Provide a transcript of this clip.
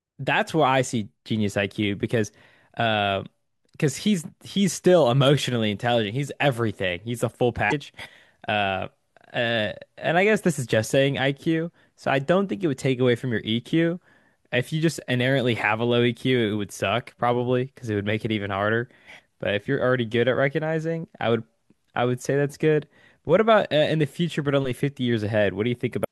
that's where I see genius IQ because uh because he's he's still emotionally intelligent. He's everything. He's a full package. Uh, uh and I guess this is just saying IQ. So I don't think it would take away from your EQ. If you just inherently have a low EQ, it would suck probably because it would make it even harder. But if you're already good at recognizing, I would I would say that's good. what about uh, in the future but only 50 years ahead? What do you think